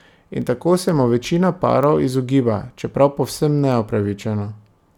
In tako se mu večina parov izogiba, čeprav povsem neupravičeno.